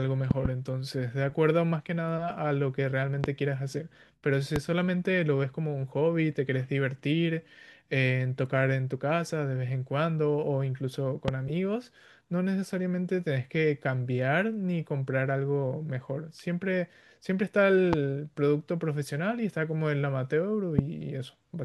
algo mejor. Entonces, de acuerdo más que nada a lo que realmente quieras hacer. Pero si solamente lo ves como un hobby, te querés divertir en tocar en tu casa de vez en cuando o incluso con amigos, no necesariamente tenés que cambiar ni comprar algo mejor. Siempre, siempre está el producto profesional y está como el amateur y eso,